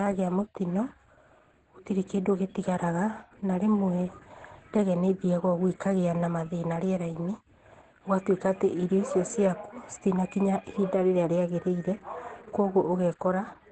yagĩa mũtino, gũtirĩ kĩndũ gĩtigaraga, na rĩmwe ndege nĩ ithiaga ũguo ikagĩa na mathina rĩera-inĩ, gũgatwĩka atĩ irio icio ciaku citinakinya ihinda rĩrĩa rĩagĩrĩire, kũoguo ũgekora